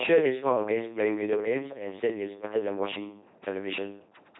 sure he is not against playing video games and said it's better than watching television